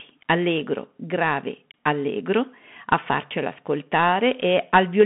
allegro, grave, allegro, a farcelo ascoltare è al